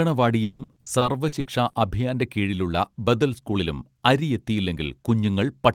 അങ്കണവാടിയിലും സർവശിക്ഷാ അഭിയാന്റെ കീഴീലുള്ള ബദൽ സ്കൂളിലും അരിയെത്തിയില്ലെങ്കിൽ കുഞ്ഞുങ്ങൾ